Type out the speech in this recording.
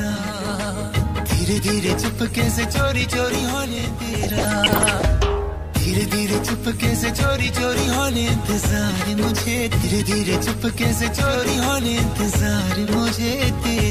इंतजार धीरे धीरे चुपके से चोरी चोरी होने तेरा धीरे धीरे चुपके से चोरी चोरी होने इंतजार मुझे धीरे धीरे चुपके से चोरी होने इंतजार मुझे